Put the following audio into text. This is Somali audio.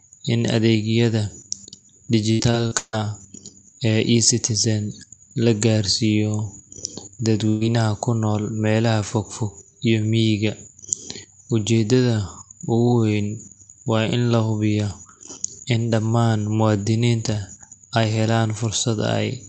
in adeegyada dhijitaalka ah ee eCitizen la gaarsiiyo dadweynaha ku nool meelaha fogfog iyo miyiga. Ujeeddada ugu weyn waa in la hubiyo in dhammaan muwaadiniinta ay helaan fursad ay